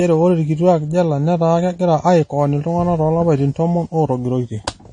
nchere ore ilkituaak jela netaa kegira aokoon iltungana to lapaitin tomon otogiroitie.